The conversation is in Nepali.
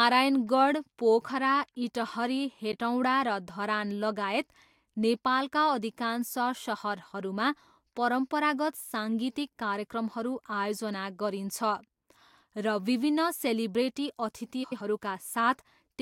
नारायणगढ, पोखरा, इटहरी, हेटौँडा र धरानलगायत नेपालका अधिकांश सहरहरूमा परम्परागत साङ्गीतिक कार्यक्रमहरू आयोजना गरिन्छ र विभिन्न सेलिब्रिटी अतिथिहरूका साथ